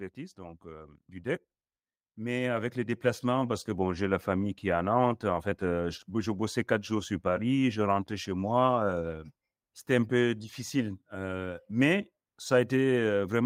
d'expertise, donc euh, du DEC. Mais avec les déplacements, parce que bon, j'ai la famille qui est à Nantes. En fait, je, je, bossais quatre jours sur Paris. Je rentrais chez moi. c'était un peu difficile. mais ça a été euh, vraiment